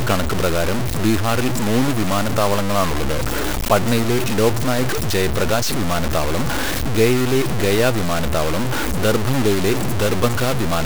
കണക്ക് പ്രകാരം ബീഹാറിൽ മൂന്ന് വിമാനത്താവളങ്ങളാണുള്ളത്, പട്നയിലെ ലോക് നായക് ജയപ്രകാശ് വിമാനത്താവളം, ഗയയിലെ ഗയ വിമാനത്താവളം, ദർഭംഗയിലെ ദർഭംഗ